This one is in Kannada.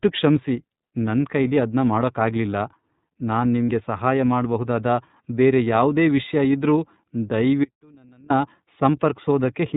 ಕ್ಷಮ್ಸಿ, ನನ್ಕೈಲಿ ಅದ್ನ ಮಾಡೋಕಾಗ್ಲಿಲ್ಲ! ನಾನ್ ನಿಮ್ಗೆ ಸಹಾಯ ಮಾಡ್ಬಹುದಾದ ಬೇರೆ ಯಾವ್ದೇ ವಿಷ್ಯ ಇದ್ರೂ ದಯ್ವಿಟ್ಟು ಸಂಪರ್ಕ್ಸೋದಕ್ಕೆ